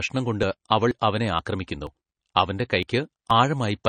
കഷ്ണം കൊണ്ട് അവൾ അവനെ ആക്രമിക്കുന്നു, അവന്റെ കൈക്ക് ആഴമായി